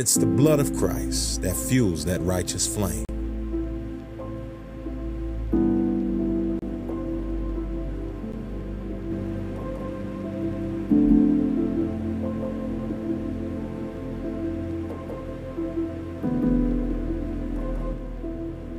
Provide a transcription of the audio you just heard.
it's the blood of Christ that fuels that righteous flame.